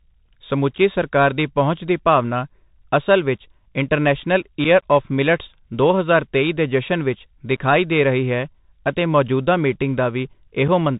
ਸਮੁੱਚੀ ਸਰਕਾਰ ਦੀ ਪਹੁੰਚ ਦੀ ਭਾਵਨਾ ਅਸਲ ਵਿੱਚ ਇੰਟਰਨੈਸ਼ਨਲ ਈਅਰ ਆੱਫ ਮਿਲਟਸ ਦੋ ਹਜ਼ਾਰ ਤੇਈ ਦੇ ਜਸ਼ਨ ਵਿੱਚ ਦਿਖਾਈ ਦੇ ਰਹੀ ਹੈ ਅਤੇ ਮੌਜੂਦਾ ਮੀਟਿੰਗ ਦਾ ਵੀ ਏਹੋ